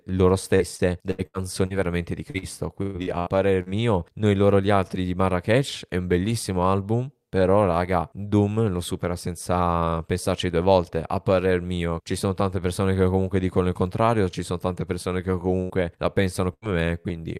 loro stesse delle canzoni veramente di Cristo. Quindi a parer mio, Noi loro gli altri di Marrakesh è un bellissimo album però raga, Doom lo supera senza pensarci due volte, a parer mio. Ci sono tante persone che comunque dicono il contrario, ci sono tante persone che comunque la pensano come me, quindi